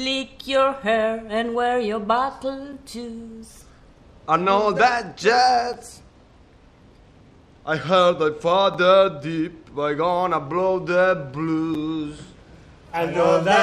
Slick your hair and wear your bottle shoes. I know that jazz. I heard that father deep, we're gonna blow the blues. I know